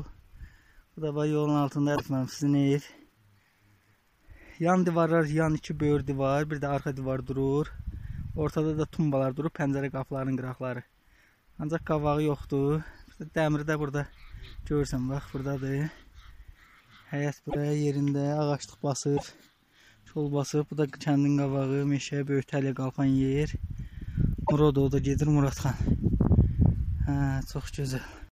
Bu da var yolun altında Ədat mənim sizin ev. Yan divarlar, yan iki böyür divar, bir də arxa divar durur. Ortada da tumbalar durur, pəncərə qaplarının qıraqları. Ancaq qavağı yoxdur. Dəmiri də burada görürsən, bax buradadır. Həyət buraya yerində ağaclıq basıb, çol basıb. Bu da kəndin qavağı, meşə, böyük təliyə qalxan yer. Murad o da gedir Muradxan. цохч